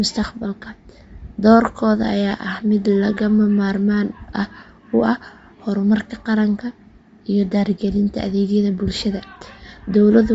mustaqbalka. Doorkooda ayaa ah mid lagama maarmaan u ah horumarka qaranka iyo dardargelinta adeegyada bulshada. Dowladda